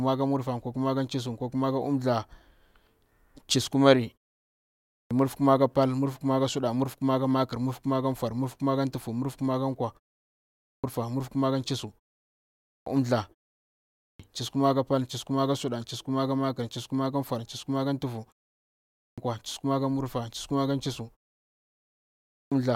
mmurfa, nkwa kummari ka chiissuuw, nkwa kummari ka umthdla. mmurfu kumari ka pal, mmurfu kumari ka suɗa, mmurfu kumari ka makr, mmurfu kumari ka chiissuuw, umthdla, chiissuuw kummari ka pal, chiissuuw kummari ka suɗa, chiissuuw kummari ka makr, chiissuuw kummari ka foar, chiissuuw kummari ka tuhfu, nkwa, chiissuuw kummari ka mmurfah, chiissuuw kummari ka chiissuuw, umthdla.